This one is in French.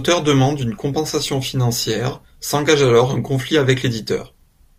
auteurs demandent une compensation financière, s'engage alors un conflit avec l'éditeur.